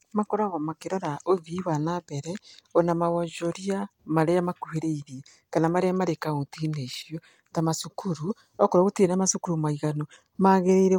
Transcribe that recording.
Makoragwo makĩrora ũthii wa nambere ona mawonjoria marĩa makuhĩrĩirie kana marĩa marĩ kaunti-inĩ icio ta macukuru, okorwo gũtirĩ na macukuru maiganu magĩrĩire